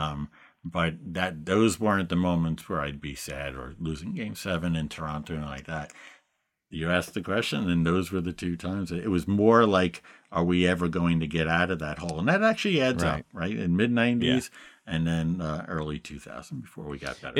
Um, but that those weren't the moments where I'd be sad or losing game seven in Toronto and like that. You asked the question, and those were the two times. It was more like, are we ever going to get out of that hole? And that actually adds right. up, right? In mid 90s yeah. and then uh, early 2000 before we got better.